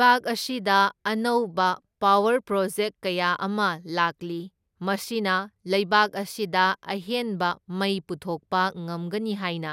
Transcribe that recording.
ꯑꯁꯤꯗ ꯑꯅꯧꯕ power project ꯀꯌꯥ ꯑꯃ ꯂꯥꯛꯂꯤ, ꯃꯁꯤꯅ ꯂꯩꯕꯥꯛ ꯑꯁꯤꯗ ꯑꯍꯦꯟꯕ ꯃꯩ ꯄꯨꯊꯣꯛꯕ ꯉꯝꯒꯅꯤ ꯍꯥꯏꯅ